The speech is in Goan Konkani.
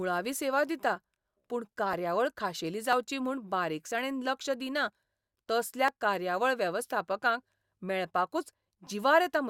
मुळावी सेवा दिता, पूण कार्यावळ खाशेली जावची म्हूण बारीकसाणेन लक्ष दिना तसल्या कार्यावळ वेवस्थापकांक मेळपाकूच जिवार येता